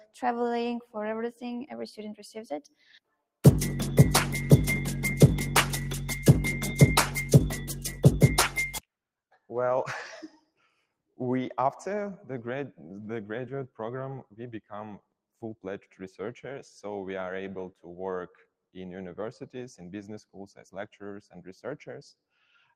traveling, for everything. Every student receives it. after the, grad, the graduate program, we become full-fledged researchers, so we are able to work in universities, in business schools as lecturers and researchers.